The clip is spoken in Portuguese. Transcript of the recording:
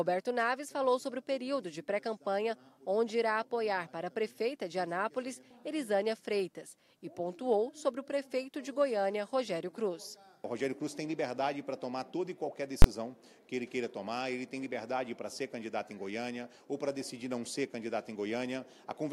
Roberto Naves falou sobre o período de pré-campanha, onde irá apoiar para a prefeita de Anápolis, Elisânia Freitas, e pontuou sobre o prefeito de Goiânia, Rogério Cruz. O Rogério Cruz tem liberdade para tomar toda e qualquer decisão que ele queira tomar, ele tem liberdade para ser candidato em Goiânia ou para decidir não ser candidato em Goiânia. A